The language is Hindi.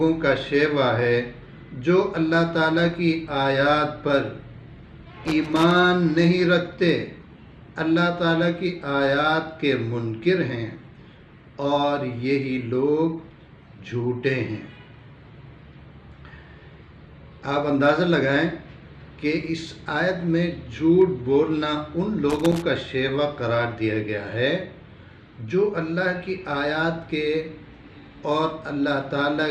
का शेवा है जो अल्लाह ताला की आयत पर ईमान नहीं रखते अल्लाह ताला की आयत के मुनकर हैं और यही लोग झूठे हैं आप अंदाज़ा लगाएं कि इस आयत में झूठ बोलना उन लोगों का शेवा करार दिया गया है जो अल्लाह की आयत के और अल्लाह ताला